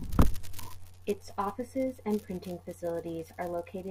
Its offices and printing facilities are located